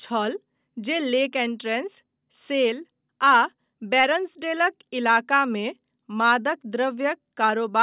छल जे Lake Entrance, Sale आ बैरन्सडेलक इलाकामे मादक द्रव्यक कारोबारमे